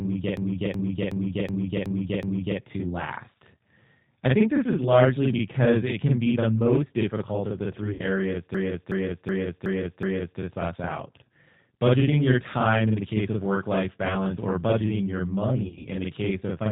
we get to last. I think this is largely because it can be the most difficult of the three areas to suss out. Budgeting your time in the case of work life balance or budgeting your money in the case of